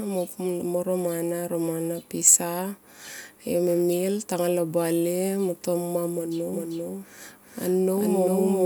mo pu mo ro mana pisa, yo me mil talo bale mo to amma mo nnou. Annou mo mom